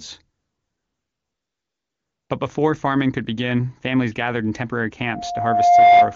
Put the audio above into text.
But before farming could begin, families gathered in temporary camps to harvest saguaro